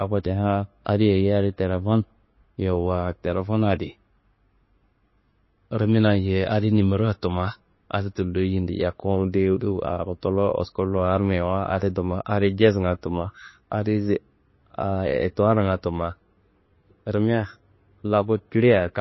akoti han adi ayi? Adi telefon, yowuwa telefonna adi rimina yeyi adi nimera tumma adi tullo, yindi, yaku, dewu dewu, uwu, araku, tulur, wusku, luwar, mewu adi tumma. Adi jesnga tumma, adi ze aa etuwal tumma rimia. Laku culia